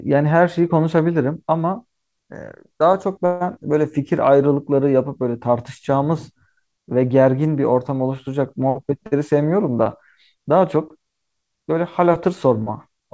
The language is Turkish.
e, yani her şeyi konuşabilirim ama e, daha çok ben böyle fikir ayrılıkları yapıp böyle tartışacağımız ve gergin bir ortam oluşturacak muhabbetleri sevmiyorum da daha çok Böyle hal hatır sorma.